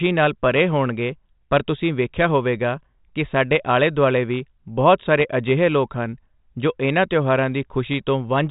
ਨਾਲ ਭਰੇ ਹੋਣਗੇ ਪਰ ਤੁਸੀਂ ਵੇਖਿਆ ਹੋਵੇਗਾ ਕਿ ਸਾਡੇ ਆਲੇ ਦੁਆਲੇ ਵੀ ਬਹੁਤ ਸਾਰੇ ਅਜਿਹੇ ਲੋਕ ਹਨ ਜੋ ਇਨ੍ਹਾਂ ਤਿਓਹਾਰਾਂ ਦੀ ਖੁਸ਼ੀ ਤੋਂ ਵਾਂਝੇ